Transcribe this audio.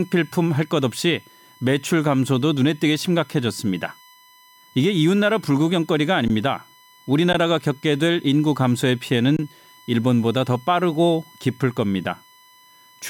생필품 할 것 없이 매출 감소도 눈에 띄게 심각해졌습니다. 이게 이웃나라 불구경거리가 아닙니다. 우리나라가 겪게 될 인구 감소의 피해는 일본보다 더 빠르고 깊을 겁니다.